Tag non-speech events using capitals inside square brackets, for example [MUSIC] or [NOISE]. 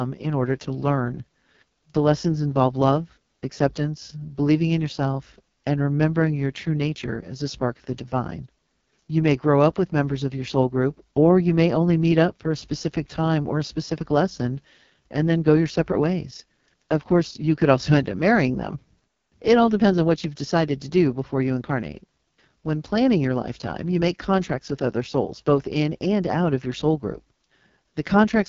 in order to learn. The lessons involve love, acceptance, believing in yourself, and remembering your true nature as a spark of the divine. You may grow up with members of your soul group, or you may only meet up for a specific time or a specific lesson and then go your separate ways. Of course, you could also [LAUGHS] end up marrying them. It all depends on what you've decided to do before you incarnate. When planning your lifetime, you make contracts with other souls, both in and out of your soul group. The contracts